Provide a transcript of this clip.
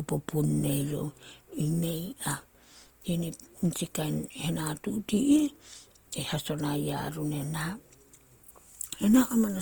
pupun ne youh, i mei ah. Yini nitsi kain henatuut i ih, hasona yarun ena. Ena hamanas